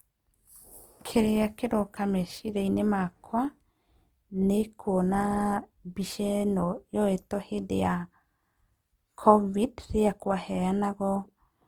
Kĩrĩa kĩroka meciria-inĩ makwa, nĩ kuona mbica ĩno yoetwo hĩndĩ ya Covid rĩrĩa kwaheanagwo